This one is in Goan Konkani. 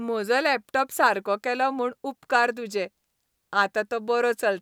म्हजो लॅपटॉप सारको केलो म्हूण उपकार तुजे. आतां तो बरो चलता.